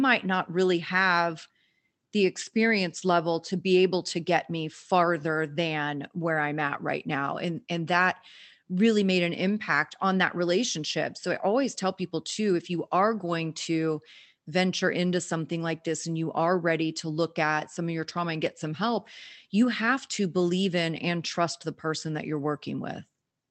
might not really have the experience level to be able to get me farther than where I'm at right now. And and that really made an impact on that relationship. So I always tell people too if you are going to venture into something like this and you are ready to look at some of your trauma and get some help, you have to believe in and trust the person that you're working with.